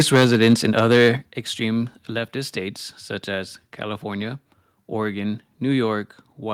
residents in other extreme leftist states, such as California, Oregon, New York,